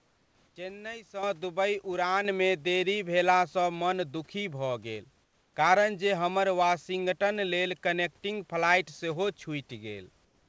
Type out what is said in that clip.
चेन्नइसँ Dubai उड़ानमे देरी भेलासँ मन दुखी भऽ गेल कारण जे हमर वाशिंगटन लेल कनेक्टिंग फ्लाइट सेहो छूटि गेल।